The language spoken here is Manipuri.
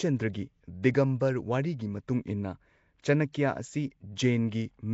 ꯍꯦꯝꯆꯟꯗ꯭ꯔꯒꯤ ꯗꯤꯒꯝꯕꯔ ꯋꯥꯔꯤꯒꯤ ꯃꯇꯨꯡ ꯏꯟꯅ ꯆꯅꯀ꯭ꯌꯥ ꯑꯁꯤ ꯖꯦꯟꯒꯤ